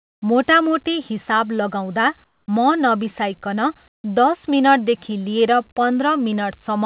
मोटामोटी हिसाब लगाउँदा म नबिसाइकन दस मिनटदेखि लिएर पन्ध्र मिनटसम्म